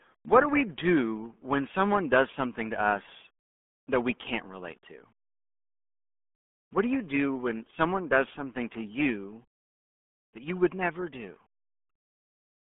what do we do when someone does something to us that we can't relate to. What do you do when someone does something to you that you would never do?